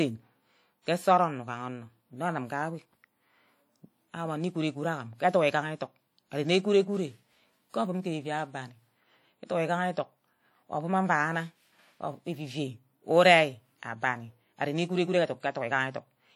sen ke nsort onor ugaha onor nne anim ga weh awor onor igbu-uburu agam ke eduk igaha edunk ke ovam, ke evivai agbanni edunk igaha educk, ovum mviana evivai, urai abanni, remi iguru-guru edunk